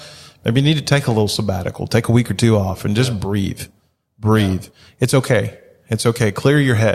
maybe you need to take a little sabbatical, take a week or two off and just yeah. breathe, breathe. Yeah. It's okay. It's okay. Clear your